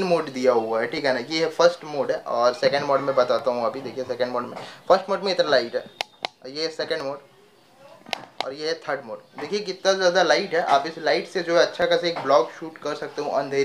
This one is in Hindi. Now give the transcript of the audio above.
मोड दिया हुआ है ठीक है ना ये है फर्स्ट मोड है और सेकंड मोड में बताता हूँ अभी देखिए सेकंड मोड में फर्स्ट मोड में इतना लाइट है ये सेकंड मोड और ये है थर्ड मोड देखिए कितना ज़्यादा लाइट है आप इस लाइट से जो है अच्छा खासा एक ब्लॉग शूट कर सकते हो अंधेरे